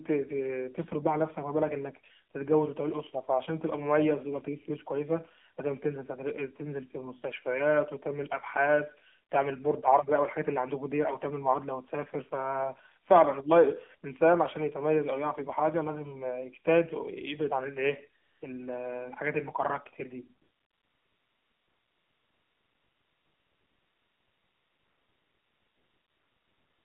ت- ت- تصرف بقى على نفسك ما بالك انك تتجوز وتعمل اسره فعشان تبقى مميز وتقدر تجيب فلوس كويسه لازم تنزل تدر- تنزل في مستشفيات وتعمل ابحاث تعمل بورد عربي او الحاجات اللي عندكم دي او تعمل معادله وتسافر ف فعلا والله الإنسان عشان يتميز أو يعرف يبقى حاجة لازم يجتهد ويبعد عن الإيه ال- الحاجات المكررة الكتير دي